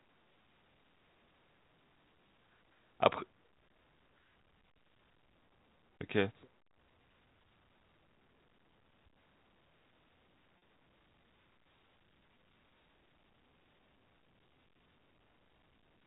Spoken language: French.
Après. Ok.